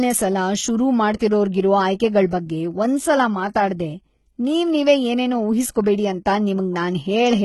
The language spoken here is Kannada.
ಸಲ ಶುರು ಮಾಡ್ತಿರೋರ್ಗಿರೋ ಆಯ್ಕೆಗಳ್ ಬಗ್ಗೆ ಒಂದ್ಸಲ ಮಾತಾಡ್ದೇ ನೀವ್ನೀವೇ ಏನೇನೋ ಊಹಿಸ್ಕೊಬೇಡಿ ಅಂತ ನಿಮ್ಗ್‌ ನಾನ್‌ ಹೇಳ್ಹೇಳ್‌